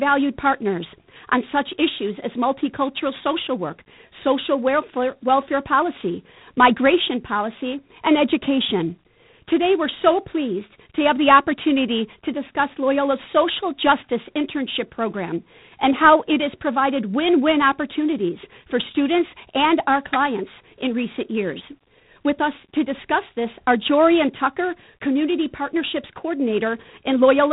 valued partners on such issues as multicultural social work, social welfare, welfare policy, migration policy, and education. Today, we're so pleased to have the opportunity to discuss Loyola's Social Justice Internship Program and how it has provided win win opportunities for students and our clients in recent years. With us to discuss this are Jorian Tucker, Community Partnerships Coordinator in Loyola's